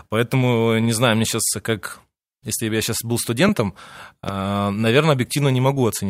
Поэтому, э, не знаю, мне сейчас э, как... Если бы я сейчас был студентом, э, наверное, объективно не могу оценить